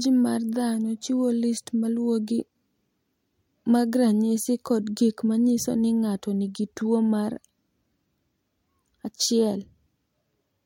mar dhano chiwo list maluwogi mag ranyisi kod gik ma nyiso ni ng’ato nigi tuwo mar 1.